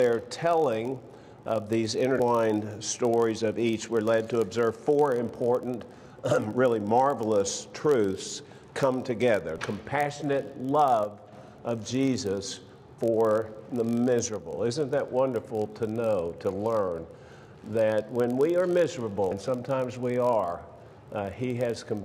their telling of these intertwined stories of each, we're led to observe four important, um, really marvelous truths come together compassionate love of Jesus for the miserable. Isn't that wonderful to know, to learn? that when we are miserable, and sometimes we are, uh, He has